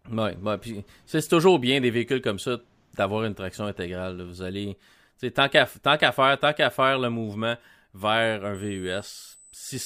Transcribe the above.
Oui, puis c'est toujours bien des véhicules comme ça d'avoir une traction intégrale. Vous allez, tant qu'à faire, tant qu'à faire le mouvement vers un VUS, si